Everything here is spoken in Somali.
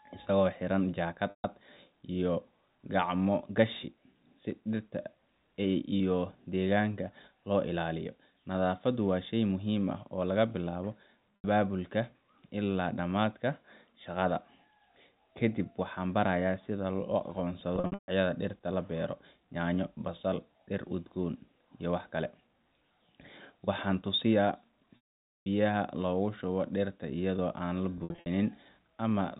isagoo xiran jaakad cad iyo gacmo gashi, si dhirta iyo deegaanka loo ilaaliyo. Nadaafaddu waa shay muhiim ah oo laga bilaabo albaabka ilaa dhammaadka shaqada. Kadib waxaan barayaa sida loo aqoonsado noocyada dhirta la beero: yaanyo, basal, dhir udgoon, iyo waxkale . Waxaan tusayaa biyaha loogu shubo dhirta iyadoo aan la bixin ama